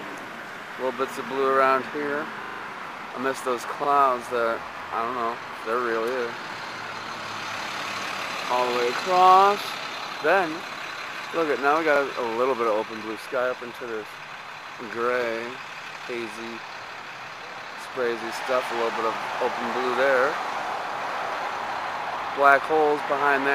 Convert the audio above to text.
Little bits of blue around here. I miss those clouds that, I don't know, they're real either. All the way across. Then, look at, now we got a little bit of open blue sky up into this gray, hazy, crazy stuff. A little bit of open blue there. Black holes behind